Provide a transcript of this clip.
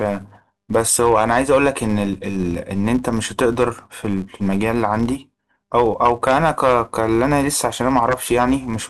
فعلا بس هو انا عايز اقول لك ان ال... ال... ان انت مش هتقدر في ال- في المجال اللي عندي او او كأنا ك... كاللي انا لسه عشان انا ما اعرفش يعني مش